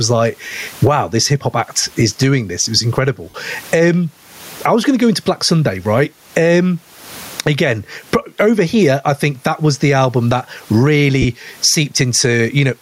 was like, wow, this hip hop act is doing this. It was incredible. Um, I was going to go into Black Sunday, right? Um, again over here i think that was the album that really seeped into you know